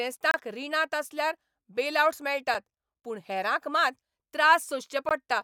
गिरेस्तांक रिणांत आसल्यार बेलआउट्स मेळटात पूण हेरांक मात त्रास सोंसचे पडटात